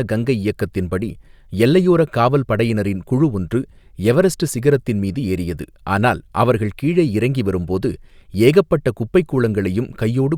கங்கை இயக்கத்தின்படி, எல்லையோரக் காவல்படையினரின் குழு ஒன்று எவரஸ்ட் சிகரத்தின் மீது ஏறியது, ஆனால் அவர்கள் கீழே இறங்கி வரும்போது, ஏகப்பட்ட குப்பைக்கூளங்களையும் கையோடு